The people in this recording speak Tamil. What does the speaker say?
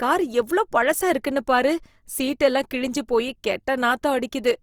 கார் எவ்ளோ பழசா இருக்குன்னு பாரு. சீட் எல்லாம் கிழிஞ்சு போயி கெட்ட நாத்தம் அடிக்குது.